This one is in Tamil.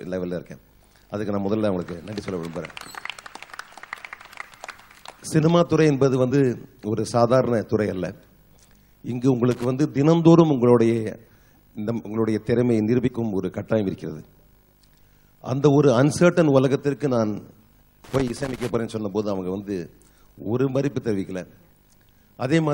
லெவலில் இருக்கேன் அதுக்கு நான் முதல்ல அவங்களுக்கு நன்றி சொல்ல விரும்புகிறேன் சினிமா துறை என்பது வந்து ஒரு சாதாரண துறை அல்ல இங்கு உங்களுக்கு வந்து தினந்தோறும் உங்களுடைய இந்த உங்களுடைய திறமையை நிரூபிக்கும் ஒரு கட்டாயம் இருக்கிறது அந்த ஒரு அன்சர்டன் உலகத்திற்கு நான் போய் இசையமைக்க போகிறேன்னு சொன்னபோது அவங்க வந்து ஒரு மறுப்பு தெரிவிக்கலை அதே